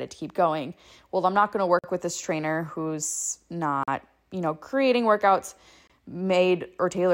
to keep going. Well, I'm not going to work with this trainer who's not, you know, creating workouts made or tailored